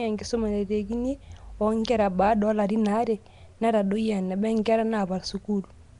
enkisuma naitekini oonkera baada oolarin aare, netadoyio eneba nkera naapal sukuul